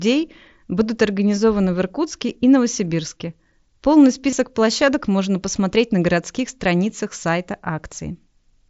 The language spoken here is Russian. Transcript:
людей будут организованы в Иркутске и Новосибирске. Полный список площадок можно посмотреть на городских страницах сайта акции.